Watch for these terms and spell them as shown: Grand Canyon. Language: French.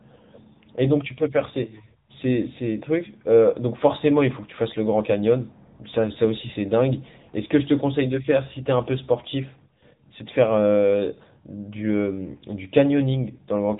Et donc tu peux faire ces, ces, ces trucs. Euh, donc forcément, il faut que tu fasses le Grand Canyon. Ça, ça aussi, c'est dingue. Et ce que je te conseille de faire, si t'es un peu sportif, c'est de faire euh, du, euh, du canyoning dans le Grand